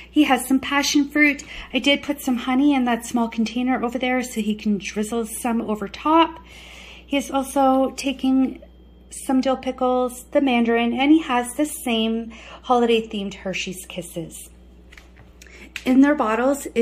He has some passion fruit. I did put some honey in that small container over there so he can drizzle some over top. He is also taking some dill pickles, the mandarin, and he has the same holiday themed Hershey's Kisses. In their bottles